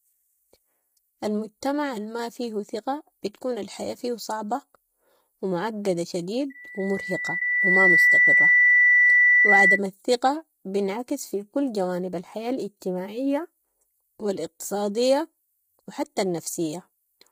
المجتمع الما فيهو ثقة، بتكون الحياة فيهو صعبة و معقدة شديد و مرهقة و ما مستقرة و عدم الثقة بنعكس في كل جوانب الحياة الاجتماعية و الاقتصادية و حته النفسية